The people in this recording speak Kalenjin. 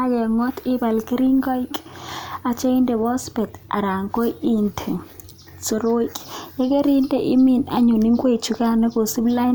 kangengot ipaal keringoik atyo inde phosphate anan ko inde soroik, ye kerinde imiin anyuun ingwek chukan kosuup lainit